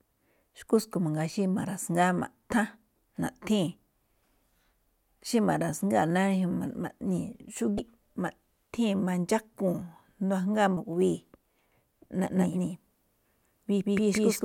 xu̱kú tsúꞌkhue̱n mangaa xí ma̱ra̱sngáá, maꞌthán naꞌthée̱n, xí ma̱ra̱sngáa̱ náá rí ñajuun ma̱ꞌnii̱, xúgíí maꞌthée̱n mandxákuu̱n ajngáa ma̱gu̱wíi̱, naꞌnii̱ wíphii xu̱kú